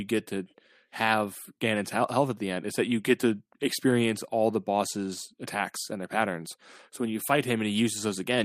get to have Ganon's health at the end is that you get to experience all the boss's attacks and their patterns. So when you fight him and he uses those again,